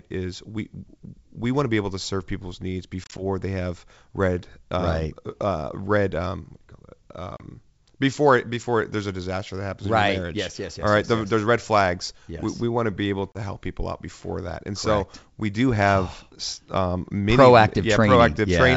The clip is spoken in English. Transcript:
is we we want to be able to serve people's needs before they have read um, right. uh, read um, um, before it, before it, there's a disaster that happens right. in your marriage. Yes, yes, yes. All right, yes, the, yes. there's red flags. Yes. We, we, want to be able to help people out before that, and Correct. so we do have oh. um, many, proactive yeah, training, proactive yeah.